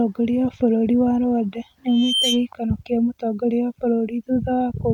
Mũtongoria wa bũrũri wa Rwanda nĩaumĩte gĩikaro kĩa mũtongoria wa bũrũri thutha wa